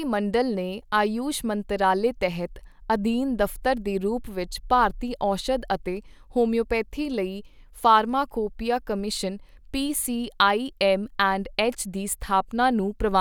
ਮੰਡਲ ਨੇ ਆਯੁਸ਼ ਮੰਤਰਾਲੇ ਤਹਿਤ ਅਧੀਨ ਦਫ਼ਤਰ ਦੇ ਰੂਪ ਵਿੱਚ ਭਾਰਤੀ ਔਸ਼ਧ ਅਤੇ ਹੋਮਿਓਪੈਥੀ ਲਈ ਫਾਰਮਾਕੋਪੀਆ ਕਮਿਸ਼ਨ ਪੀਸੀਆਈਐੱਮਐਂਡਐੱਚ ਦੀ ਸਥਾਪਨਾ ਨੂੰ